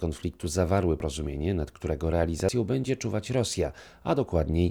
konfliktu zawarły porozumienie, nad którego realizacją będzie czuwać Rosja, a dokładniej